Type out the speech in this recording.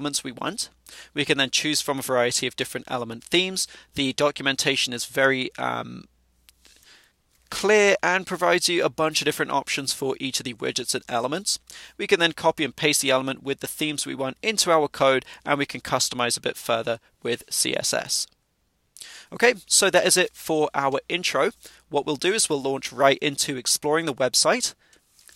elements we want. We can then choose from a variety of different element themes. The documentation is very um, clear and provides you a bunch of different options for each of the widgets and elements. We can then copy and paste the element with the themes we want into our code and we can customize a bit further with CSS. Okay, so that is it for our intro. What we'll do is we'll launch right into exploring the website.